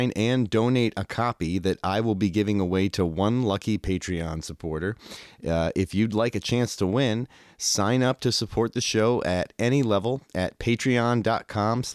and donate a copy that I will be giving away to one lucky Patreon supporter. Uh, if you'd like a chance to win, sign up to support the show at any level at patreon.com